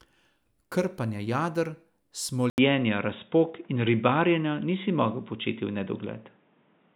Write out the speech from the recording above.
Krpanja jader, smoljenja razpok in ribarjenja nisi mogel početi v nedogled.